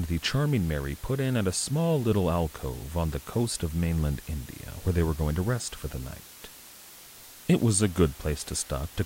the Charming Mary put in at a small little alcove on the coast of mainland India where they were going to rest for the night. It was a good place to stop to